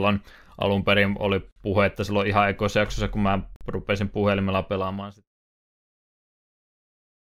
Alun perin oli puhe, että silloin ihan ekossa jaksossa, kun mä rupesin puhelimella pelaamaan sitä VVE-peliä, missä oli tota